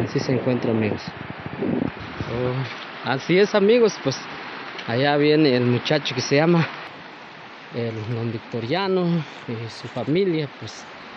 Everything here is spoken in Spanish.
así se encuentra amigos. Oh, así es amigos, pues allá viene el muchacho que se llama el don Victoriano y su familia, pues